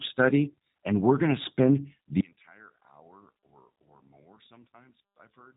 study, and we're going to spend the entire hour or or more. Sometimes I've heard,